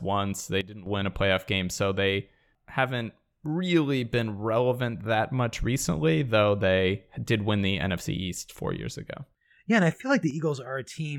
once. They didn't win a playoff game, so they haven't really been relevant that much recently, though they did win the NFC East four years ago. Yeah, and I feel like the Eagles are a team